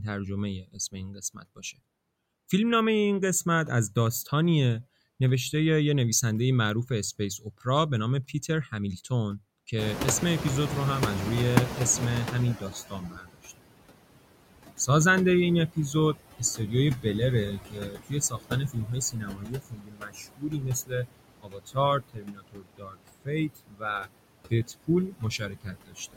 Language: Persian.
ترجمه اسم این قسمت باشه فیلم نام این قسمت از داستانیه نوشته یه نویسنده معروف اسپیس اپرا به نام پیتر همیلتون که اسم اپیزود رو هم از روی اسم همین داستان برداشتن سازنده این اپیزود استودیوی بلره که توی ساختن فیلم های سینمایی خیلی مشهوری مثل آواتار، ترمیناتور دارک فیت و پول مشارکت داشته.